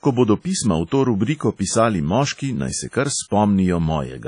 Ko bodo pisma v to rubriko pisali moški, naj se kar spomnijo mojega!